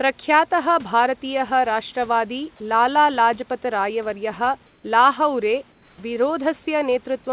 प्रख्यातः भारतीयः राष्ट्रवादी लाला लाजपत रायवर्यः लाहौरे विरोधस्य नेतृत्वं